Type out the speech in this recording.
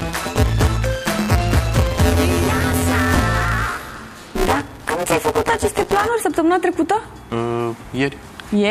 Dar când ți-ai făcut aceste planuri? Săptămâna trecută? Uh, ieri.